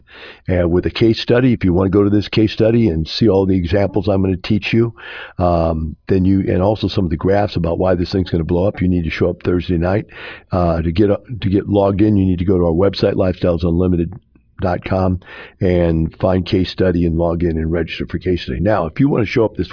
uh, with a case study. If you want to go to this case study and see all the examples I'm going to teach you, um, then you, and also some of the graphs about why this thing's going to blow up, you need to show up Thursday night. Uh, to, get, uh, to get logged in, you need to go to our website, lifestylesunlimited.com, and find case study and log in and register for case study. Now, if you want to show up this